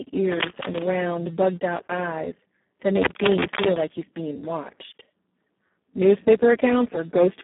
ears and round, bugged out eyes that make Dean feel like he's being watched. Newspaper accounts or